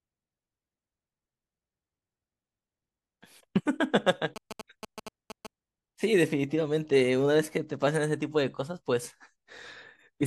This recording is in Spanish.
Sí, definitivamente, una vez que te pasan ese tipo de cosas, pues